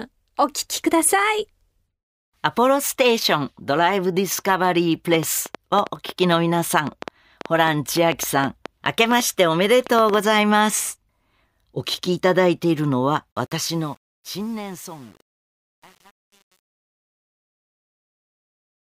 ん、お聞きください。アポロステーションドライブディスカバリープレスをお聞きの皆さん、ホラン千秋さん、明けましておめでとうございます。お聴きいただいているのは私の新年ソング、A Happy New Year です。